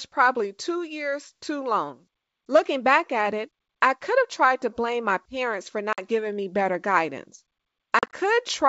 probably two years too long. Looking back at it, I could have tried to blame my parents for not giving me better guidance. I could try